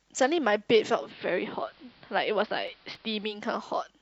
suddenly my bed felt very hot like it was like steaming kind of hot